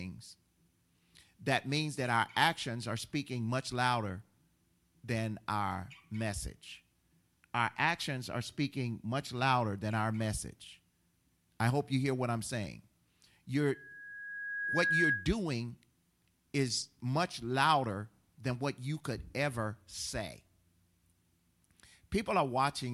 things that means that our actions are speaking much louder than our message. Our actions are speaking much louder than our message. I hope you hear what I'm saying. You're, what you're doing is much louder than what you could ever say. People are watching